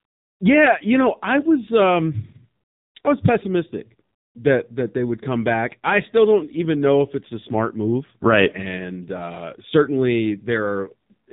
Yeah, you know, I was um I was pessimistic that that they would come back. I still don't even know if it's a smart move. Right. And uh certainly there are